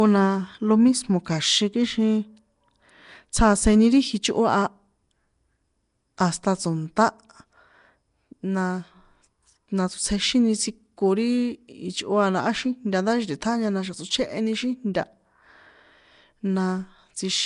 naa, lo mismo kja̱xin kixin, tsjasini ri jichꞌo a, hasta tso̱nṭá, na- a, na tsotsjexíni tsjiko ri ichꞌo a lo á xíjnta nda ri na̱xa̱ tꞌitjáña la na̱xa̱ tsochjéheni xíjnta̱, ndá tsjixin